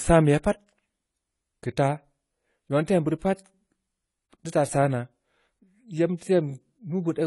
saa be ya rii ta pat, keu taa. zongha nteu em beurii pat, nda taa saa naa. yebn teu em nuubood eg’n